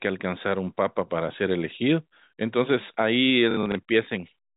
que alcanzar un papa para ser elegido. Entonces, ahí es donde empiecen.